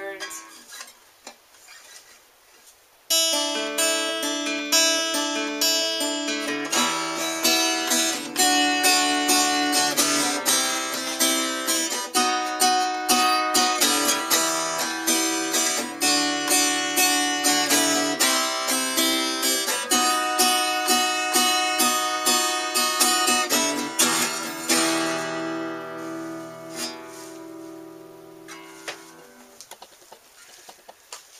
learned